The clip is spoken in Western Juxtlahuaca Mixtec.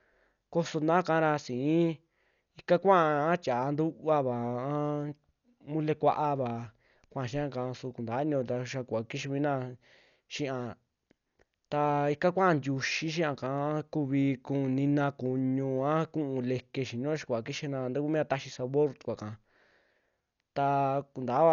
kosoona kara si'i ika kua'a nta tia'a ntuvavaa aa mole kua'ava kuaa xiaka suu kuntaainio tayaa kuva kixaa mina xiiya, ta ika kuaa ntiuxi xiaaka a kuvii ku'u nina kuñu aa ku'u leke xinio xaa kuva kixaana ntaa kuu miya taxii sabor tukuaka, taa kuntaa